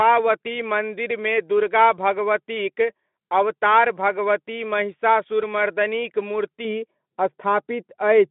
चम्पावती मन्दिरमे दुर्गा भगवतीक अवतार भगवती महिषासुरमर्दिनीक मूर्ति स्थापित अछि।